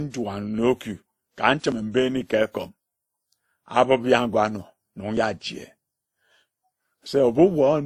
nju anne oku ka nijmi mba eni ka ekom abib man nyor ngor anor nyor ye ajie se ebu wae oyin